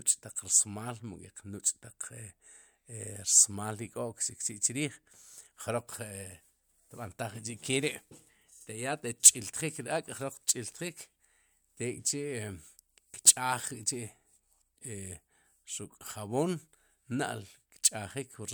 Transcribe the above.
nuch'taq rsmaal mu kéq nuch'taq e e rmaal ik'o'k chikchi'chriij, jroq e tb'antaj kchi'keri' te ya ataq jroq tch'iltjik ri ak' jroq tch'iltjik tek'chi' kch'aaj k'chi' e ruk'jaboom na'l kch'ajik wu